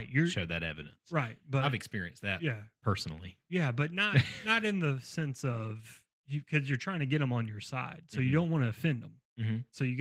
you show that evidence right but i've experienced that yeah personally yeah but not not in the sense of you because you're trying to get them on your side so mm-hmm. you don't want to offend them mm-hmm. so you